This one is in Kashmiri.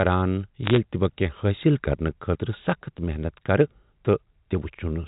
کران ییٚلہ تِہ بہٕ کینٛہہ حٲصل کرنہٕ خٲطرٕ سخٕت محنت كرٕ، تہٕ تِہ چھنہٕ